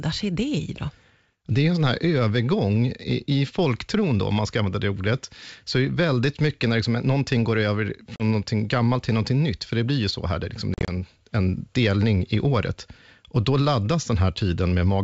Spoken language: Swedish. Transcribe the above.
sig det i då? Det är en sån här övergång i, i folktron, då, om man ska använda det ordet. Så är väldigt mycket när liksom någonting går över från någonting gammalt till någonting nytt, för det blir ju så här, det, liksom, det är en, en delning i året. Och då laddas den här tiden med